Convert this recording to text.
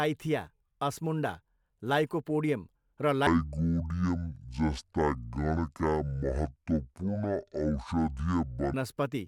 Cyathea, Osmunda, Lycopodium र Lygodium जस्ता गणका महत्त्वपूर्ण औषधीय वनस्पति